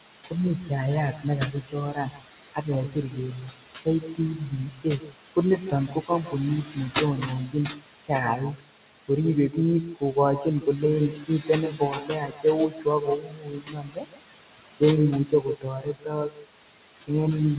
komii chayat nekakichoran ak kesir kelee KTDA koniton ko kombunit netononjin chaik koribe biik kolenchin miten mbolea cheuchu ak kou inonii cheimuche kotoretok en